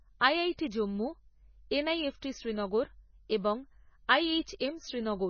IIT Jammu, NIFT Srinagar এবং IHM Srinagar.